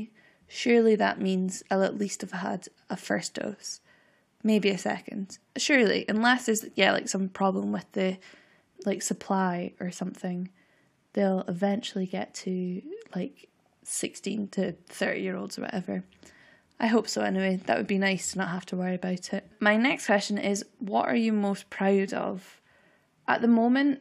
surely that means I'll at least have had a first dose, maybe a second. Surely, unless there's yeah like some problem with the like supply or something, they'll eventually get to like 16 to 30 year olds or whatever. I hope so anyway. That would be nice to not have to worry about it. My next question is what are you most proud of? At the moment,